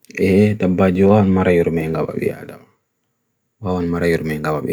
ee, tebha julaan marayur meha nga bha bhi yadam wawan marayur meha nga bhi